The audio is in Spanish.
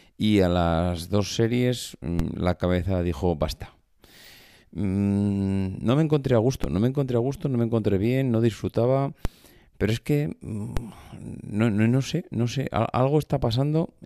y a las dos series mm, la cabeza dijo, basta. Mm, no me encontré a gusto, no me encontré a gusto, no me encontré bien, no disfrutaba. Pero es que mm, no, sé, no sé, algo está pasando